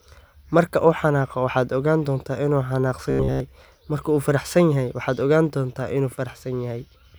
“Marka uu xanaaqo, waxaad ogaan doontaa inuu xanaaqsan yahay; marka uu faraxsanyahay, waxaad ogaan doontaa inuu faraxsanyahay.”